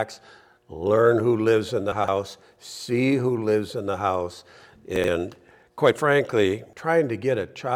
learn who lives in the house, see who lives in the house, and quite frankly, trying to get a